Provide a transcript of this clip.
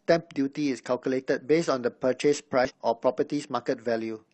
Stamp Duty is calculated based on the purchase price or property's market value